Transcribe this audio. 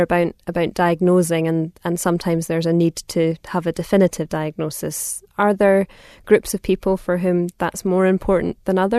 about about diagnosing and and sometimes there's a need to have a definitive diagnosis are there groups of people for whom that's more important than